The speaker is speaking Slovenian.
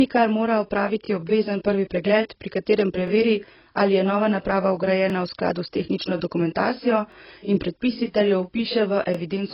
Dimnikar mora opraviti obvezen prvi pregled, pri katerem preveri, ali je nova naprava vgrajena v skladu s tehnično dokumentacijo in predpisi ter jo vpiše v evidenco